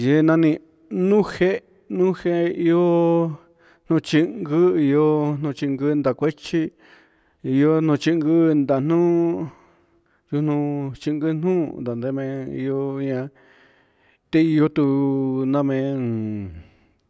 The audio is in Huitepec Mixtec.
yenani nunjé nuje ihó nochingu ihó hingo nakuechi, ihó no xhingo'o ndianuu ujun xhingue nuu ndadenme ihó, teihó tuu namen